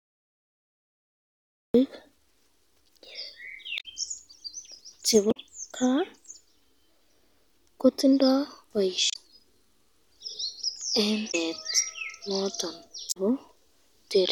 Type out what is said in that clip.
Kandoik chebo kaa kotindo boisyet eng taret noton nebo